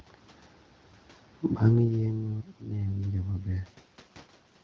Bang` yeng`o ne awinjo maber.